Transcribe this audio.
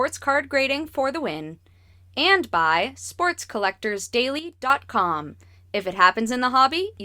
card grading for the win. And by sportscollectorsdaily.com. If it happens in the hobby,